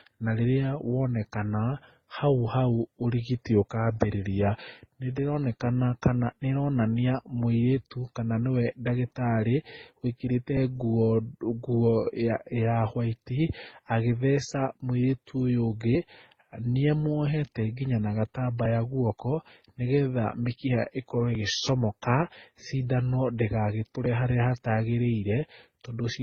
na rĩrĩa wonekana, haũ haũ ũrigiti ũkaambĩrĩria. Nĩndĩronekana kana nĩĩronania mũirĩtũ, kana nĩwe ndagĩtarĩ, wĩkĩrĩte nguo ndũ nguo ya white , agĩtheca mũrĩtũ ũyũ ũngĩ. Nĩamũohete nginya na gatambaya gũoko, nĩgetha mĩkiha ĩkorwo ĩgĩcomoka, cindano ndĩgagĩtũre harĩa hatagĩrĩire, tondũ